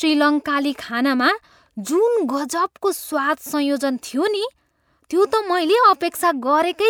श्रीलङ्काली खानामा जुन गजबको स्वाद संयोजन थियो नि त्यो त मैले अपेक्षा गरेकै